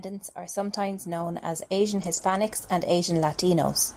are sometimes known as Asian Hispanics and Asian Latinos.